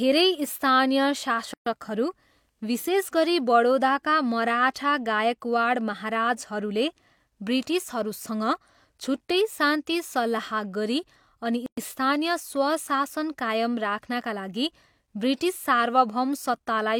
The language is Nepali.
धेरै स्थानीय शासकहरू, विशेष गरी बडोदाका मराठा गायकवाड महाराजहरूले, ब्रिटिसहरूसँग छुट्टै शान्ति सल्लाह गरी अनि स्थानीय स्वशासन कायम राख्नाका लागि ब्रिटिस सार्वभौमसत्तालाई